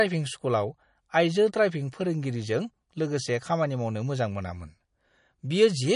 Driving स्कूलआव आइजो driving फोरोंगिरिजों लोगोसे खामानि मावनो मोजां मोनामोन। बियो